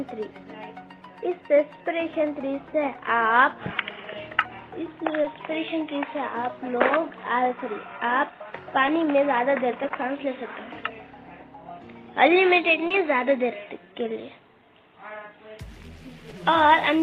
three इस aspiration three से आप इस रेस्पिरेशन ट्यूब से आप लोग सॉरी आप पानी में ज्यादा देर तक सांस ले सकते हैं अनलिमिटेड नहीं ज्यादा देर तक के लिए और